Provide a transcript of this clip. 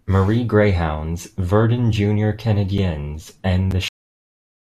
Marie Greyhounds, Verdun Junior Canadiens and the